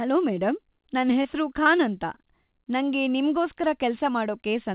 Hello madam, ನನ್ ಹೆಸ್ರು ಖಾನ್‌ ಅಂತ. ನಂಗೆ ನಿಮ್ಗೋಸ್ಕರ ಕೆಲ್ಸ ಮಾಡೋಕೆ